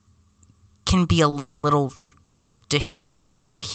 can be a little